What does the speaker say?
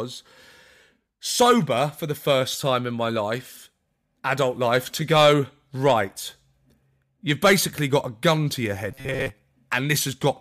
was, sober for the first time in my life, adult life, to go, right, you've basically got a gun to your head here, and this has got